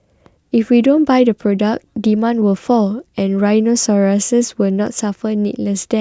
if we don't buy the product demand will fall and rhinoceroses will not suffer needless